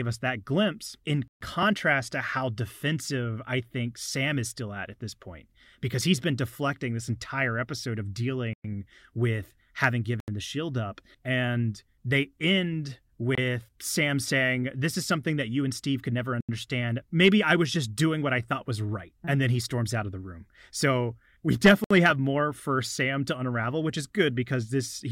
us that glimpse in contrast to how defensive I think Sam is still at at this point because he's been deflecting this entire episode of dealing with having given the shield up and they end with Sam saying, This is something that you and Steve could never understand. Maybe I was just doing what I thought was right. Mm-hmm. And then he storms out of the room. So we definitely have more for Sam to unravel, which is good because this he